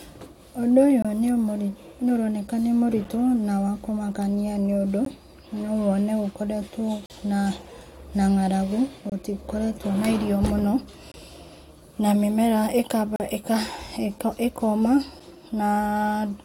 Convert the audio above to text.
Ũndũ ũyũ nĩũroneka nĩ mũritũ na wakũmakania, nĩũndũ no wone gũkoretwo na na ng'aragu, gũtikoretwo na irio mũno na mĩmera ĩkamba ĩka ĩkoma na